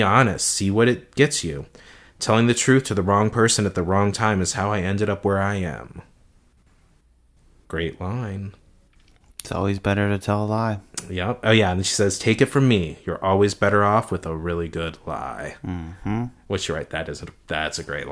honest. See what it gets you. Telling the truth to the wrong person at the wrong time is how I ended up where I am. Great line. It's always better to tell a lie. Yep. Oh, yeah. And she says, Take it from me. You're always better off with a really good lie. Mm-hmm. Which you're right. That is a, that's a great